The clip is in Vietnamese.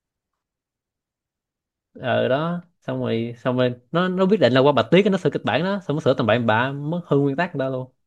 ờ đó xong rồi xong rồi nó nó quyết định là qua bạch tuyết nó sửa kịch bản đó xong nó sửa tầm bậy bạ mất hư nguyên tắc đó luôn